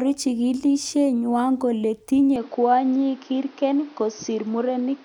kachigilisyet nywa kole tinye kwonyiik rirge kosir murenik